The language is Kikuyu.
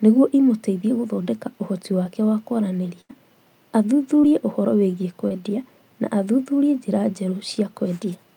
nĩguo imũteithie gũthondeka ũhoti wake wa kwaranĩria, athuthurie ũhoro wĩgiĩ kwendia, na athuthurie njĩra njerũ cia kwendia.